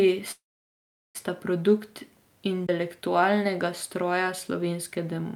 sta produkt intelektualnega stroja Slovenske